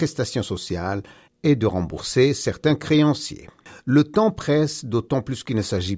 prestations sociales et de rembourser certains créanciers. Le temps presse, d'autant plus qu'il ne s'agit